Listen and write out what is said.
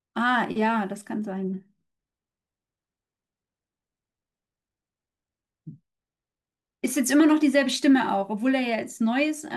Ah, ja, das kann sein. Ist jetzt immer noch dieselbe Stimme auch, obwohl er ja jetzt neu ist,